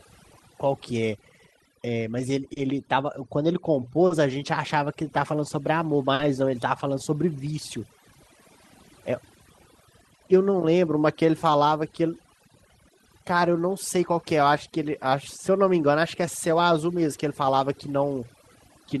qual que é, é, mas ele, ele tava, quando ele compôs, a gente achava que ele tava falando sobre amor, mas não, ele tava falando sobre vício. É, eu não lembro, mas que ele falava que ele, Cara, eu não sei qual que é. Eu acho que ele. Acho, se eu não me engano, acho que é Céu Azul mesmo, que ele falava que não. que